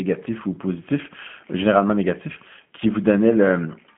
négatif ou positif, généralement négatif, qui vous donnait